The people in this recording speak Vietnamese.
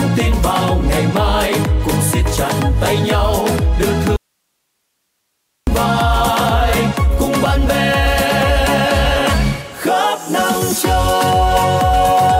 tin vào ngày mai cùng siết chặt tay nhau đưa thương vai cùng bạn bè khắp năm châu